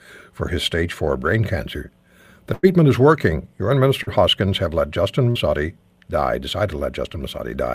for his stage 4 brain cancer. The treatment is working. UN Minister Hoskins have let Justin Masati die, decided to let Justin Masati die